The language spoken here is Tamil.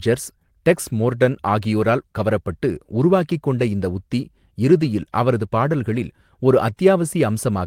ராட்ஜர்ஸ், டெக்ஸ் மோர்டன் ஆகியோரால் கவரப்பட்டு உருவாக்கிக் கொண்ட இந்த உத்தி இறுதியில் அவரது பாடல்களில் ஒரு அத்தியாவசிய அம்சமாக